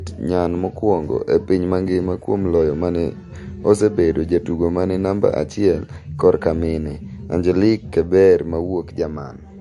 nyan mokwongo e piny mangima kuom loyo mane osebedo jatugo mane namba achiel kor ka mine, Angelque Kebber mawuok Jerman.